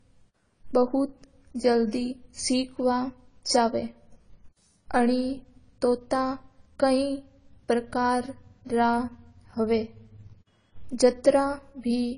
बौत जल्दी सीक जवा तोता गनी परकर रा हव जात ब